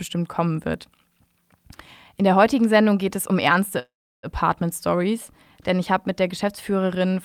bestimmt kommen wird. In der heutigen Sendung geht es um ernste Apartment Stories, denn ich habe mit der Geschäftsführerin